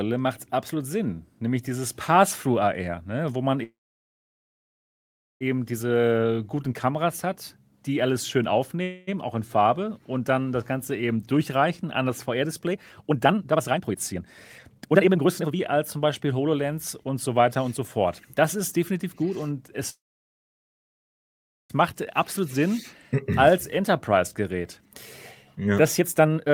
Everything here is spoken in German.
macht es absolut Sinn. Nämlich dieses Pass-Through-AR, ne? wo man eben diese guten Kameras hat, die alles schön aufnehmen, auch in Farbe, und dann das Ganze eben durchreichen an das VR-Display und dann da was reinprojizieren. Und dann eben mit einem größeren FOV als zum Beispiel HoloLens und so weiter und so fort. Das ist definitiv gut und es macht absolut Sinn als Enterprise-Gerät. Ja. Dass jetzt dann